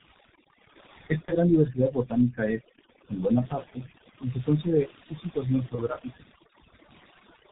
Esta gran diversidad botánica es, en buena parte, consecuencia de su situación geográfica.